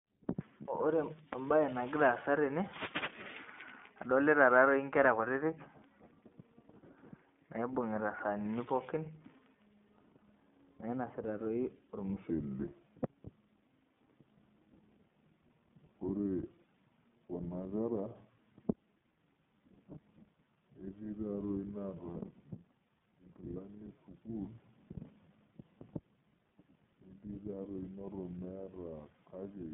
Ore ebae nagira aasa tene adolita taadoi inkera kutitik naibungita isanini pookin nainosita doii ormushele. Ore kuna kera etii taa doii naata inkilani esukul netii neton meeta kake